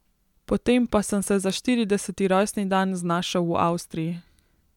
Potem pa sem se za štirideseti rojstni dan znašel v Avstriji.